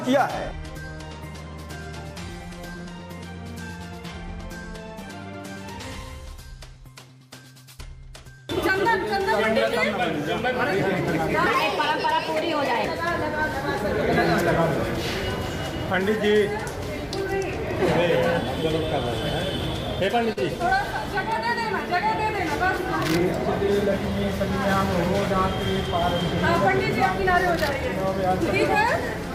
किया है परंपरा पूरी हो जाए पंडित जी जरूर कर हे पंडित जी हाँ,